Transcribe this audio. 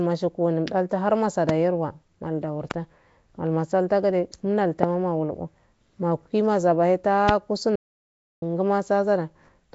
lumanshugu talu harmasar no wa yerwa man dawarta ma masanta gadi inalta mama worogu ma fimazabayeta kusuhan guma sazara